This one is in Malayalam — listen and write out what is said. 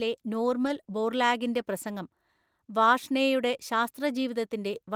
നോർമൻ ബോർലാഗിൻ്റെ പ്രസംഗം വാർഷ്ണേയുടെ ശാസ്ത്രജീവിതത്തിൻ്റെ